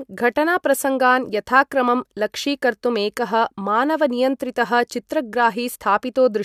घटनाप्रसङ्गान् यथाक्रमं लक्षीकर्तुमेकः मानवनियन्त्रितः चित्रग्राही स्थापितो